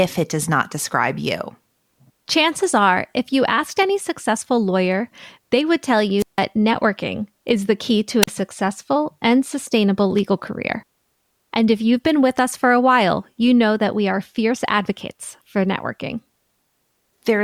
if it does not describe you. Chances are, if you asked any successful lawyer, they would tell you that networking is the key to successful and sustainable legal career. And if you've been with us for a while, you know that we are fierce advocates for networking. There